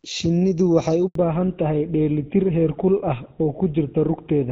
Shinnidu waxay u baahan tahay dheellitir heerkul ah oo ku jirta rugteeda.